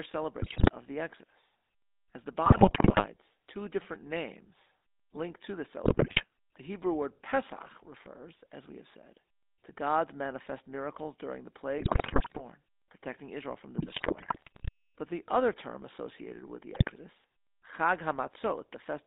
celebration of the Exodus, as the Bible provides two different names linked to the celebration. The Hebrew word Pesach refers, as we have said, to God's manifest miracles during the plague of the firstborn, protecting Israel from the destroyer. But the other term associated with the Exodus, Chag HaMatzot, the festival